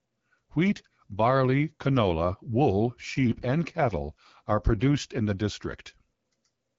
Wheat, barley, canola, wool, sheep and cattle are produced in the district.